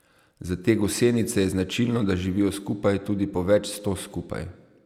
Za te gosenice je značilno, da živijo skupaj, tudi po več sto skupaj.